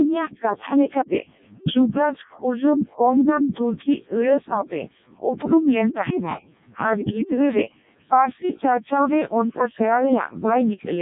ᱟᱜ ᱠᱟᱛᱷᱟ ᱞᱮᱠᱟᱛᱮ, ᱡᱩᱵᱚᱨᱟᱡᱽ ᱠᱷᱩᱨᱨᱚᱢ ᱠᱚᱢ ᱜᱟᱱ ᱛᱩᱨᱠᱤ ᱟᱹᱲᱟᱹ ᱥᱟᱸᱣᱛᱮ ᱩᱯᱨᱩᱢ ᱞᱮᱱ ᱛᱟᱸᱦᱮᱱᱟᱭ ᱾ ᱟᱨ ᱜᱤᱫᱽᱨᱟᱹ ᱨᱮ ᱯᱟᱹᱨᱥᱤ ᱪᱟᱨᱪᱟᱣᱨᱮ ᱚᱱᱠᱟ ᱥᱮᱲᱟ ᱨᱮᱭᱟᱜ ᱵᱟᱭ ᱨᱤᱠᱟᱹ